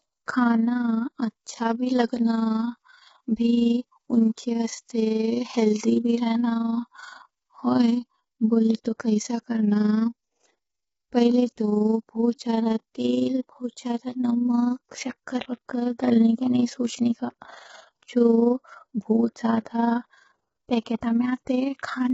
کھانا اچھا بھی لگنا، بھی ان کے ساتھ ہیلتھی بھی رہنا۔ ہوئے، بولے تو کیسا کرنا؟ پہلے تو بہت زیادہ تیل، بہت زیادہ نمک، شکر ڈالنے کا نہیں، سوچنے کا۔ جو بہت زیادہ پیکٹاں میں آتے کھانے،